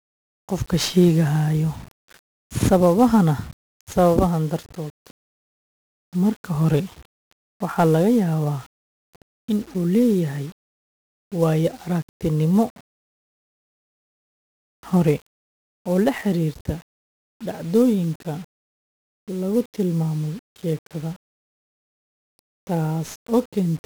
sheegaha sababahan dartood: marka hore, waxaa laga yaabaa in uu leeyahay waayo-aragnimo hore oo la xiriirta dhacdooyinka lagu tilmaamay sheekada, taasoo keentay